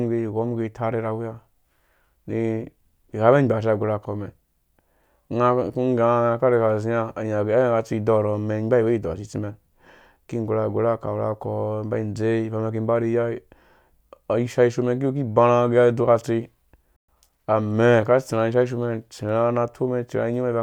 ngge ighɔm ngge tarhe na wiya ni agwerhakau mɛn ka riga zia nga nya gɛ nga ka tsu idɔk ha nɛ mɛn gbaiwe idokha si tsi mɛn ki gwerhagwerha kau nako ba idzeiivangmeng ki mba ni ya isha ishu mɛn kiwu kaa barha gu mɛn dzuka atsei amɛɛ ka tsirha na isha ishu mɛn tsirha na too mɛn tsirha na ivang